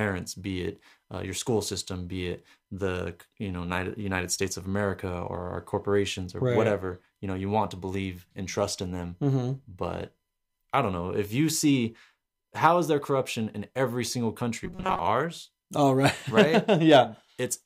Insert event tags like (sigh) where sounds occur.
parents, be it uh, your school system, be it the you know United, United States of America or our corporations or right. whatever you know you want to believe and trust in them. Mm-hmm. But I don't know if you see how is there corruption in every single country but not ours? Oh right, right, (laughs) yeah, it's